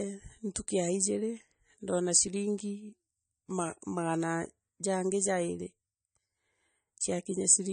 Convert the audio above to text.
ntuku ya ijiri ndona ciringi Magana janggi jairi ciakinya